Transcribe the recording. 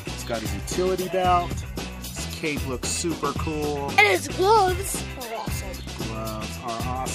He's got his utility belt. His cape looks super cool. And his gloves are awesome. Gloves are